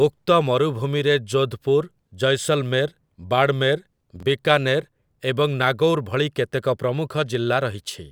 ଉକ୍ତ ମରୁଭୂମିରେ ଯୋଧପୁର୍, ଜୈସଲମେର୍, ବାଡ଼ମେର୍, ବିକାନେର୍ ଏବଂ ନାଗୌର୍ ଭଳି କେତେକ ପ୍ରମୁଖ ଜିଲ୍ଲା ରହିଛି ।